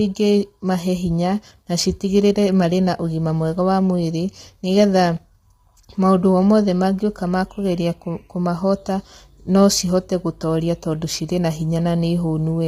cingĩmahe hinya na citigĩrĩre marĩ na ũgima mwega wa mũĩrĩ nĩgetha maũndũ o mothe magĩũka makũgeria kũmahota no cihote gũtoria tondũ cirĩ na hinya na nĩhũnu